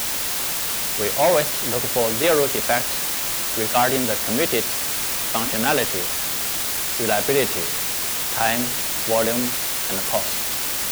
we always look for zero defect regarding the committed functionality, reliability, time, volume, and cost.